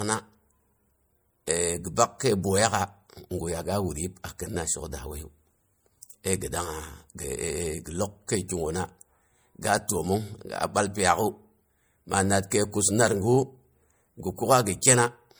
əəi gi bak kəi boiyaak'a, guyega wuryib kirina shok daa waiyu, əi gi dang, gi gi lok kəi kiguna ga təomong a bwal plok'aak'n. ma nar kəi kus natra gawu, gi kuk'a gi kyenn